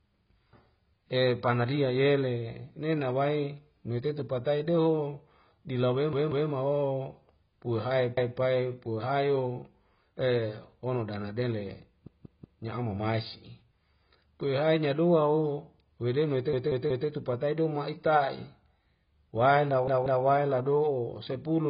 e pana lia yele nena wai nuwe tetu patai deho dila wema ho puhai pai puhayo e hono danadenle nyiamo mai si puehai nyadoa o wedei nuwetetu patai do maita'i waila waila lado'o sepulu